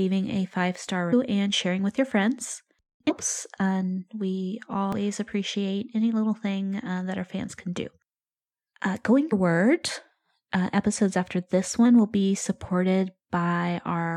leaving a five star and sharing with your friends. Any helps, and we always appreciate any little thing uh, that our fans can do. Uh, going forward, uh, episodes after this one will be supported by our